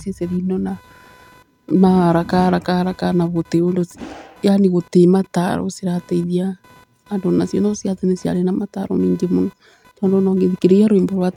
ici cirainwo na haraka haraka haraka na gũtirĩ ũndũ yani gũtirĩ mataro cirateithia andũ nacio. No ciathikũ icio ciarĩ na mataro maingĩ mũno tondũ ona ũngĩthikĩrĩria rwĩmbo rwa